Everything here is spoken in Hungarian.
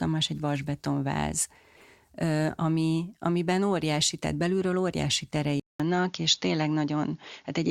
izgalmas, egy vasbetonváz, ami, amiben óriási, tehát belülről óriási terei vannak, és tényleg nagyon, hát egy